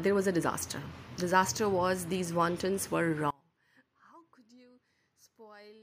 there was a disaster. Disaster was these wontons were raw.